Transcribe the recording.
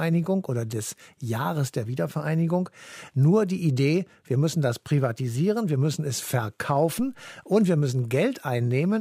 Wiedervereinigung oder des Jahres der Wiedervereinigung nur die Idee, wir müssen das privatisieren, wir müssen es verkaufen und wir müssen Geld einnehmen,